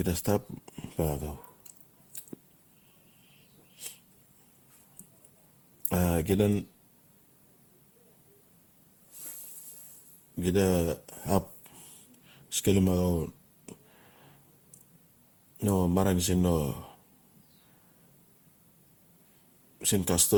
Xida stap ba axau. a xida xida ap skelim axau no marang siin no siin custom